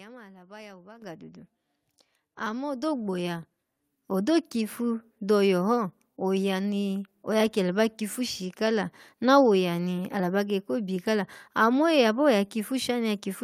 ma ala ba yawuba ga dudu amma odo gboya, odo kyifu doya ho, oya ni oya kye-ala ba kyifu shiyi kala na woya ni ala bagege ko byiyikala amma oye yaba oya kyifu sho anu ya kyifu